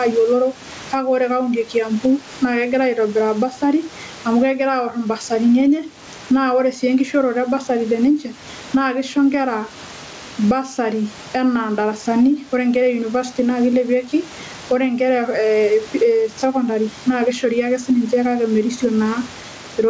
maoyioloro kake ore kaunti e kiambu naa kegirae aitobiraa bursary amu kegira aorr imbasarini enye naa ore sii enkishooroto e bursary teninche naa kisho inkera bursary enaa indarasani ore inkera e university naa kilepieki ore inkera eh sekondari naa kishori ake sininche kake merisio naa